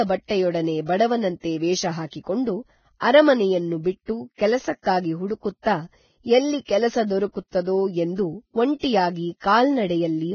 ಬಟ್ಟೆಯೊಡನೆ ಬಡವನಂತೆ ವೇಷ ಹಾಕಿಕೊಂಡು ಅರಮನೆಯನ್ನು ಬಿಟ್ಟು ಕೇಲಸಕ್ಕಾಗಿ ಹುಡುಕುತ್ತಾ ಎಲ್ಲಿ ಕೆಲಸ ದೊರಕುತ್ತದೋ ಎಂದು ಒಂಟಿಯಾಗಿ ಕಾಲ್ನಡೆಯಲ್ಲಿ